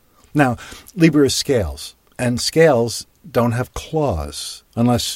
Now, Libra is scales, and scales don't have claws unless